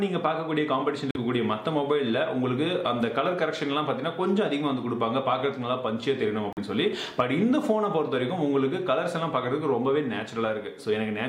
நீங்கள் பார்க்கக்கூடிய காம்படிஷன் இருக்கக்கூடிய மற்ற மொபைலில் உங்களுக்கு அந்த கலர் கரெக்ஷன்லாம் பார்த்தீங்கன்னா கொஞ்சம் அதிகமாக வந்து கொடுப்பாங்க பார்க்குறதுக்கு நல்லா பஞ்சே தெரியணும் அப்படின்னு சொல்லி பட் இந்த ஃபோனை பொறுத்த வரைக்கும் உங்களுக்கு கலர்ஸ் எல்லாம் பார்க்குறதுக்கு ரொம்பவே நேச்சுரலாக இருக்குது ஸோ எனக்கு